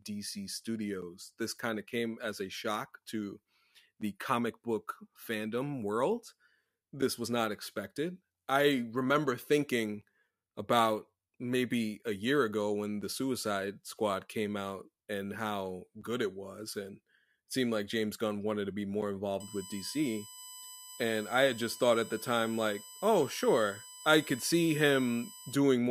DC Studios. This kind of came as a shock to the comic book fandom world. This was not expected. I remember thinking about maybe a year ago when the Suicide Squad came out and how good it was and it seemed like James Gunn wanted to be more involved with DC and I had just thought at the time like, "Oh, sure. I could see him doing